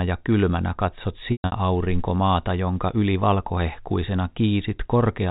ja kylmänä katsot sinä aurinko maata, jonka yli valkohehkuisena kiisit korkealle